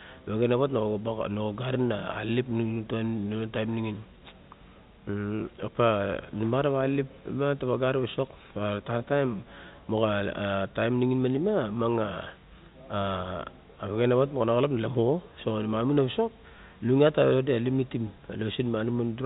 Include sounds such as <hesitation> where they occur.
A wexen a wat na ogana ogarin alelelp nexin ka lion a taim ningin lion a taim ningin <chat> opa mu marawa a lelep ma ta ba gat a visok ma tarataim mo taim ninginmainma mianga <hesitation> vexen a wat moxa naxa lap na lamo, so numa vanum a visok nung iat ta ba wade limitim lausen malarum